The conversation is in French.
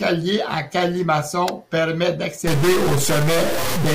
escalier en colimaçon permet d'accéder au sommet des